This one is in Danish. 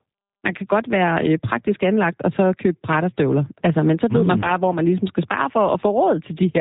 Man kan godt være øh, praktisk anlagt og så købe prætterstøvler. Altså, men så ved mm. man bare, hvor man ligesom skal spare for at få råd til de